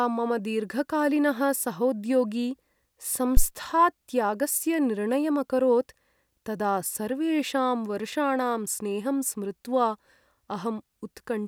मम दीर्घकालीनः सहोद्योगी संस्थात्यागस्य निर्णयम् अकरोत्, तदा सर्वेषां वर्षाणां स्नेहं स्मृत्वा अहं